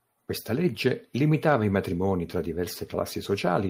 Questa legge limitava i matrimoni tra diverse classi sociali